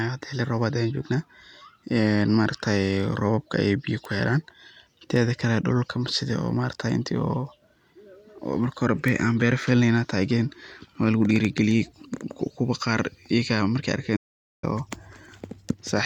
la goosto kadib waxaa loo daayaa in ay si fiican u qalasho si looga hortago caaryada iyo ur xun oo ka dhasha qoyaan. Marka ay si fiican u qalato, waxaa lagu gurtaa balseed ama bacaha